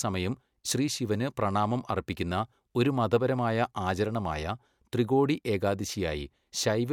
ഒരേസമയം ശ്രീ ശിവന് പ്രണാമം അർപ്പിക്കുന്ന ഒരു മതപരമായ ആചരണമായ ത്രികോടി ഏകാദശിയായി ശൈവ